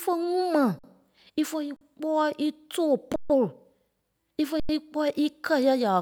ífe ŋumɛ, ífe í kpɔ́ɔi í too pôlu. ífe í kpɔ́ɔi kɛ yɛ̂ɛ ya wàla